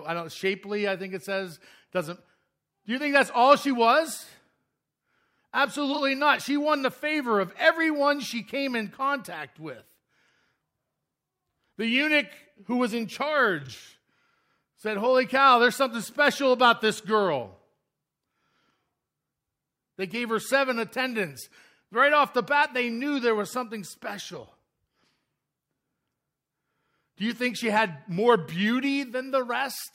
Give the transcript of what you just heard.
I don't shapely, I think it says, doesn't. Do you think that's all she was? Absolutely not. She won the favor of everyone she came in contact with. The eunuch who was in charge said, Holy cow, there's something special about this girl. They gave her seven attendants. Right off the bat, they knew there was something special. Do you think she had more beauty than the rest?